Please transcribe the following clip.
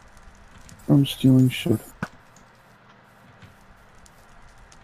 I'm stealing shit